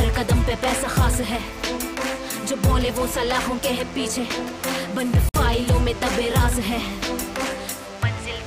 हर कदम पे पैसा खास है जो बोले वो सलाहों के है पीछे बंद फाइलों में तबे राज है मंजिल